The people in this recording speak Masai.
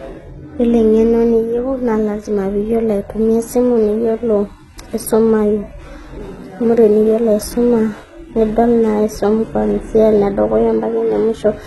Yiolo eng'eno niyieu, na lasima piyiolou aitumia esimu, yiolo aisuma amu teniyiolo aisuma, nidol naa aisum kwansia enedukuya mpaka enemusho.